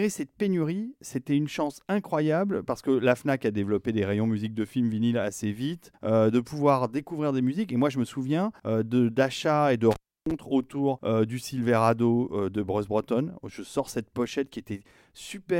cette pénurie, c'était une chance incroyable parce que la FNAC a développé des rayons musique de films vinyle assez vite, euh, de pouvoir découvrir des musiques. Et moi, je me souviens de d'achats et de rencontres autour du Silverado de Bruce Breton. Je sors cette pochette qui était super